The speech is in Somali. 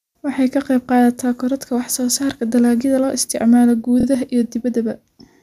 Waxay ka qaybqaadataa korodhka wax-soo-saarka dalagyada loo isticmaalo gudaha iyo dibaddaba.